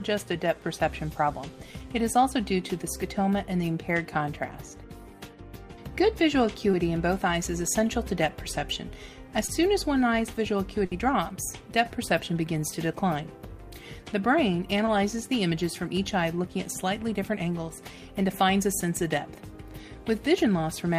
just a depth perception problem. It is also due to the scotoma and the impaired contrast. Good visual acuity in both eyes is essential to depth perception. As soon as one eye's visual acuity drops, depth perception begins to decline. The brain analyzes the images from each eye looking at slightly different angles and defines a sense of depth. With vision loss from